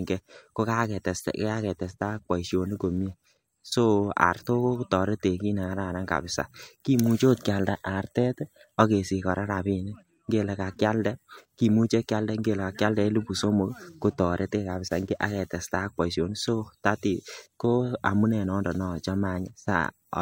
gee ko kaketestai ak boisionik komie so artuk ko toretech kit ne kararan kabisa. Kimuche ot kyalda artet ii ak kesich koraa rabinik ngelee ka kyalde kimuche kyanden ngelee elipu somok ko toretech kabisa ak katestai ak boisionik so amune nondon sa